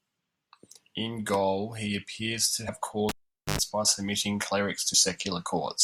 In Gaul, he appears to have caused by submitting clerics to secular courts.